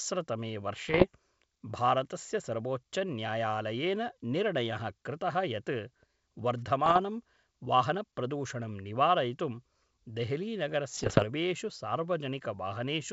वर्षे भारतस्य सर्वोच्चन्यायालयेन निर्णयः कृतः यत् वर्धमानं वाहनप्रदूषणं निवारयितुं देहलीनगरस्य सर्वेषु सार्वजनिकवाहनेषु